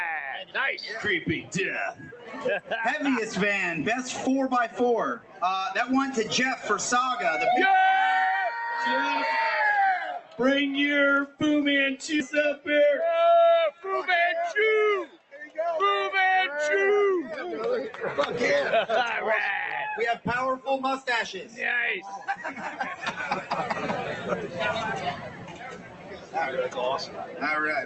Nice. Creepy death. Heaviest van, best 4x4. Uh, that went to Jeff for Saga. The big yeah! yeah! Jeff, bring your Fu Manchu up here. Uh, Fu Manchu! Fu Manchu! Fuck yeah! All right. Awesome. We have powerful mustaches. Nice. That's awesome. All right.